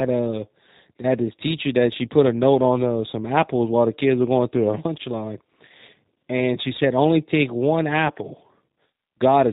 a that had this teacher that she put a note on uh, some apples while the kids were going through a lunch line, and she said, "Only take one apple. God is